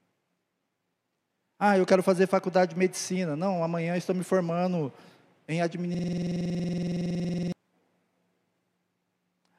Ah, eu quero fazer faculdade de medicina. Não, amanhã estou me formando em administração.